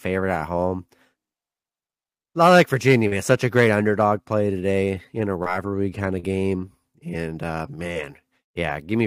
favorite at home. A lot like Virginia, man. Such a great underdog play today in a rivalry kind of game. And uh, man, yeah, give me